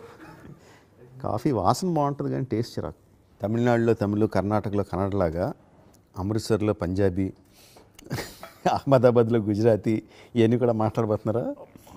coffee వాసన బాగుంటుంది కానీ టేస్ట్ రాదు తమిళనాడులో తమిళ కర్ణాటకలో కన్నడలాగా అమృత్సర్లో పంజాబీ అహ్మదాబాద్లో గుజరాతీ ఇవన్నీ కూడా మాట్లాడబోతున్నారా